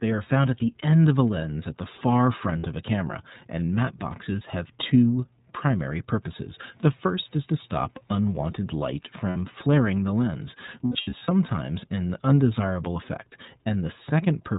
They are found at the end of a lens at the far front of a camera, and matte boxes have two primary purposes. The first is to stop unwanted light from flaring the lens, which is sometimes an undesirable effect, and the second